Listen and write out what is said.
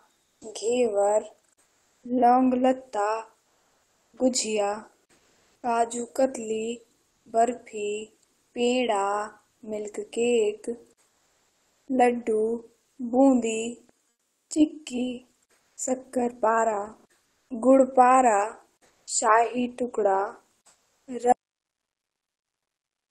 घेवर, लोंगलत्ता, gujiya, kaju katli, barfi, peda, milk cake, laddu, boondi, chikki, shakarpara, gurpara, shahi tukda,